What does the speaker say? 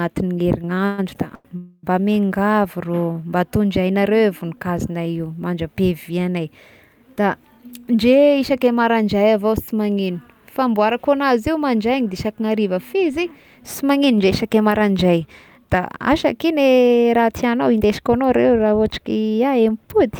anatign'ny herinandro da mba miangavy rô, mba tondraignareo io voninkazognay io mandram-pihaviagnay, da ndre isaky marandray avao sy magnina, famboarako anazy io mandrainy de isaky ny hariva f'izy sy magnino ndre isaky maraindray, da ansa ky igno raha tiagnao indesiko agnao re-raha ohatry ky hoe iaho raha mipody?